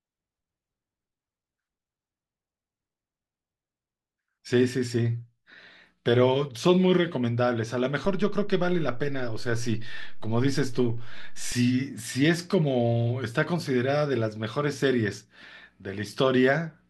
Sí, sí, sí. Pero son muy recomendables. A lo mejor yo creo que vale la pena, o sea, si, como dices tú, si, si es como está considerada de las mejores series de la historia,